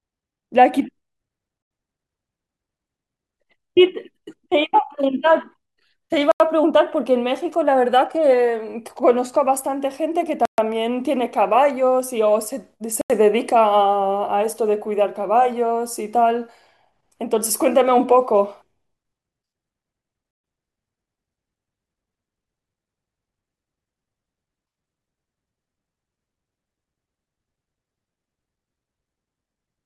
La equitación, te iba a preguntar, Te iba a preguntar porque en México la verdad que que conozco a bastante gente que también tiene caballos y o se, se dedica a, a esto de cuidar caballos y tal. Entonces cuéntame un poco.